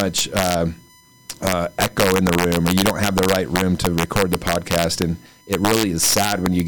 much uh, uh, echo in the room, or you don't have the right room to record the podcast. And it really is sad when you